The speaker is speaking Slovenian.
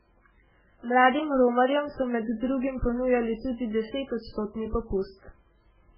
Mladim romarjem so med drugim ponujali tudi deset odstotni popust.